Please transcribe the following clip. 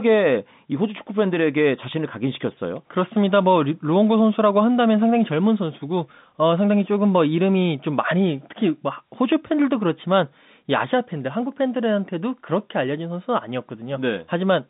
확실하게 이 호주 축구 팬들에게 자신을 각인시켰어요. 그렇습니다. 뭐 루옹고 선수라고 한다면 상당히 젊은 선수고 어 상당히 조금 뭐 이름이 좀 많이 특히 뭐 호주 팬들도 그렇지만 이 아시아 팬들, 한국 팬들한테도 그렇게 알려진 선수는 아니었거든요. 네. 하지만